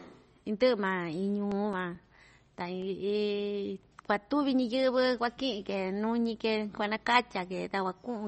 indɨ'ɨ maa iin ñuu van ta ii iin kuatuví ñiyɨ́vɨ kuaki'in‑ke nuñi‑ke kuanakatya‑ke ta kuaku'un‑ke